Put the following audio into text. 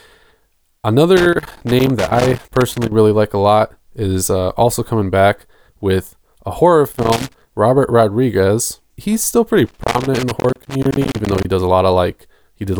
Another name that I personally really like a lot is uh, also coming back with a horror film, Robert Rodriguez. He's still pretty prominent in the horror community, even though he does a lot of like he did